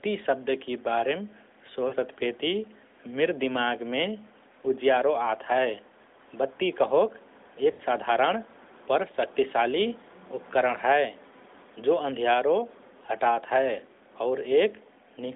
शब्दकि बारेम सोचतपेति मिर दिमागमे उज्यारो आत हए । बत्ती कहोक एक साधारण पर शक्तिशाली उपकरण हए जो अँध्यारो हटात हए और एक